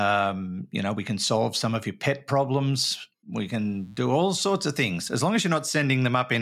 Um, you know, we can solve some of your pet problems. We can do all sorts of things. As long as you're not sending them up in